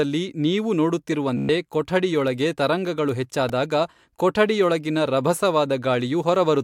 ನೀವು ನೋಡುತ್ತಿರುವಂತೆ ಕೊಠಡಿಯೊಳಗೆ ತರಂಗಗಳು ಹೆಚ್ಚಾದಾಗ ಕೊಠಡಿಯೊಳಗಿನಿಂದ ರಭಸವಾದ ಗಾಳಿಯು ಹೊರ